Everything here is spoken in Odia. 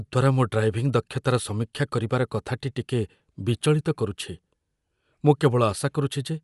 ଦ୍ୱାରା ମୋ ଡ୍ରାଇଭିଂ ଦକ୍ଷତାର ସମୀକ୍ଷା କରିବାର କଥାଟି ଟିକେ ବିଚଳିତ କରୁଛି ମୁଁ କେବଳ ଆଶା କରୁଛି ଯେ